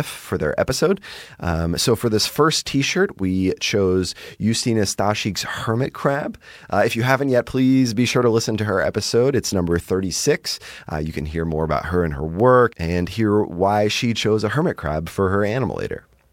for their episode. Um, so for this first t shirt, we chose Justina Stashik's Hermit Crab. Uh, if you haven't yet, please be sure to listen to her episode. It's number 36. Uh, you can hear more about her and her work and hear why she chose a hermit crab for her animalator.